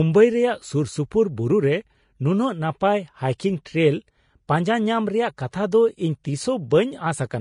ᱢᱩᱢᱵᱟᱭ ᱨᱮᱭᱟᱜ ᱥᱩᱨᱼᱥᱩᱯᱩᱨ ᱵᱩᱨᱩᱨᱮ ᱱᱩᱱᱟᱹᱜ ᱱᱟᱯᱟᱭ ᱦᱟᱭᱠᱤᱝ ᱴᱨᱮᱭᱞ ᱯᱟᱸᱡᱟᱧᱟᱢ ᱨᱮᱭᱟᱜ ᱠᱟᱛᱷᱟ ᱫᱚ ᱤᱧ ᱛᱤᱥᱦᱚᱸ ᱵᱟᱹᱧ ᱟᱸᱥ ᱟᱠᱟᱱᱟ